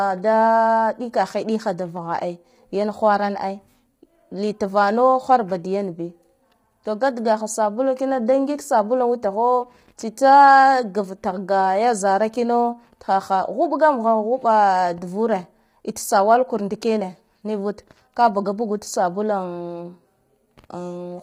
da ɗikahe ɗika da vaha ai, yan hwaran ai li tiuvanna hwarab da yan bi gadgaha sabula kino da ngig sabula witha tsitsa gav tah ga ya zara kino tahaha huɓam ga haɓa duvure ita sawa la kur ndikene nivud ka buga bugud sabula an